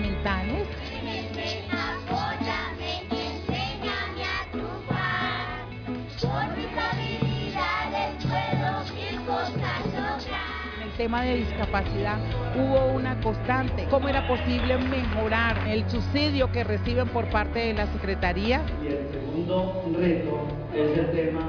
fundamentales tema de discapacidad hubo una constante. ¿Cómo era posible mejorar el subsidio que reciben por parte de la Secretaría? Y el segundo reto es el tema